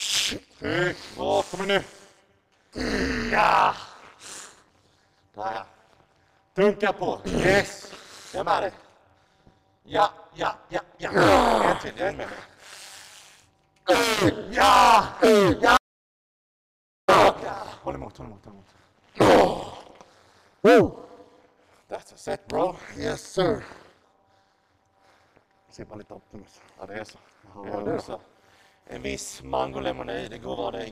Tryck, bra. Kom igen nu. Ja! Där ja. Dunka på. Yes! Jag är med dig. Ja, ja, ja, ja. En till, jag är med dig. Ja! Ja! ja. Håll emot, håll emot, håll emot. That's a set bro. Yes sir. Sippa lite Optimus. Ja, det är så. Hur var du också. då? En viss mango lemonade, det igår vara det